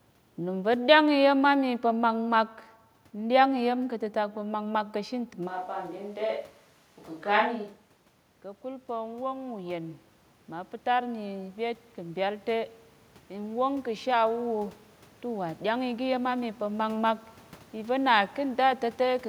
Unəm va̱ ɗyáng iya̱m á mi pa̱ makmak, n ɗyáng iya̱m ka̱ tətak pa̱ makmak ka̱ she ntəm apambin te, ukəka mi ka̱kul pa̱ n wóng uyen mma pətar mi byét kà̱ mbyál te, n wóng ka̱ she awuwo te uwà ɗyáng igá iya̱m á mi pa̱ makmak iva̱ na ká̱ nda ta̱ te kà̱